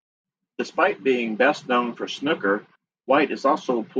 Despite being best known for snooker, White is also a